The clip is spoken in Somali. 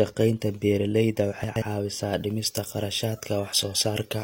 Wadashaqeynta beeralayda waxay caawisaa dhimista kharashaadka wax soo saarka.